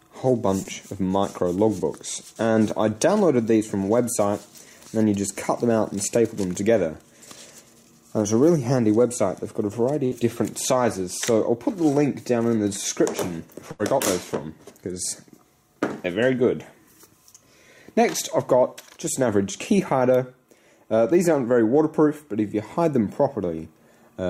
a whole bunch of micro logbooks. And I downloaded these from a website, and then you just cut them out and staple them together. It's a really handy website. They've got a variety of different sizes, so I'll put the link down in the description for where I got those from, because they're very good. Next, I've got just an average key hider. Uh, these aren't very waterproof, but if you hide them properly,